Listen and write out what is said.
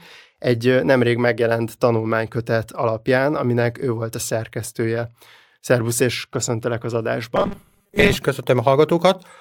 egy nemrég megjelent tanulmánykötet alapján, aminek ő volt a szerkesztője. Szervusz, és köszöntelek az adásban. Én is köszöntöm a hallgatókat.